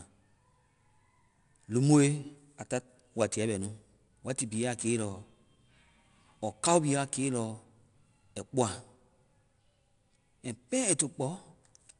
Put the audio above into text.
Lumoe, aa ta watiɛ bɛ nu. Wati bi a ke lɔ ɔɔ kao bi a ke lɔ, ai kpɔa. And pɛŋ ai to kpɔ,